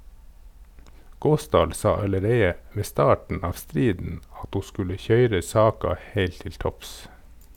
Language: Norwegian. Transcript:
Gåsdal sa allereie ved starten av striden at ho skulle køyre saka heilt til topps.